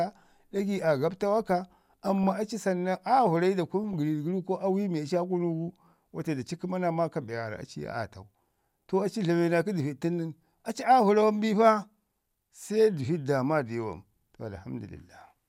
ɗagai aa gabta waka amman aci sannan aa vərayi da kunu gəriɗ gəri ko awi mi aci aa kunu gu. Wate da kəma naa maaka be waarra aci aa tau. To aci dlame naa dəviɗ tən nən aci aa vəra wanu bi pa se dəviɗ daama dau wan. Alhamdulillah.